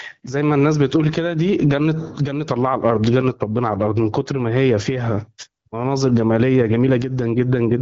زي ما الناس بتقول كده دي جنه جنه الله على الارض جنه ربنا على الارض من كتر ما هي فيها مناظر جماليه جميله جدا جدا جدا